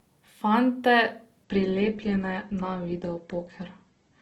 Fante, prilepljene na videopoker.